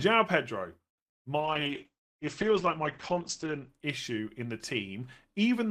João Pedro, my it feels like my constant issue in the team, even